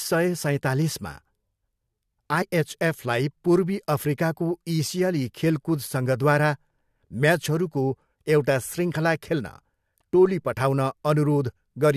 सय सैँतालिसमा, आइएचएफलाई पूर्वी अफ्रिकाको एसियाली खेलकुद सङ्घद्वारा म्याचहरूको एउटा शृङ्खला खेल्न टोली पठाउन अनुरोध